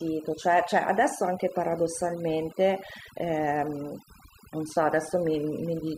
cioè, cioè, adesso anche paradossalmente, ehm, non so, adesso mi, mi di-